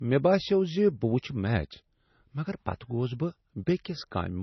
مےٚ باسیو زِ بہٕ وٕچھہ میچ مگر پتہٕ گوس بہٕ بیکِس کامِہ